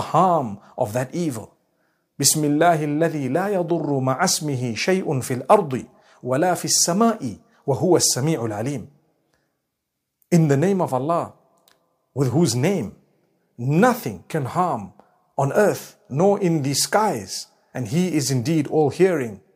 harm of that evil. بسم الله الذي لا يضر مع اسمه شيء في الأرض ولا في السماء وهو السميع العليم. In the name of Allah, with whose name nothing can harm on earth nor in the skies, and he is indeed all hearing,